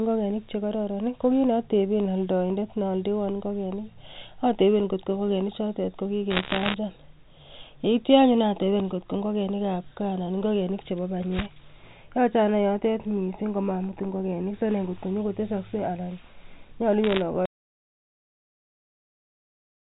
ingogenik chekororon, ko kit neoyoe ateben neoldewoon ingigenik, ateben angot ko ingogenik chotet ko kikechanchan, yeityoo anyun ateben angot ko ingogenik ab gaa anan ko ingogenik chebo benyeek. Yoche anai yotet missing komamuutu ingogenik si anai ngot konyoon kotesoksei anan nyolu anyan okochi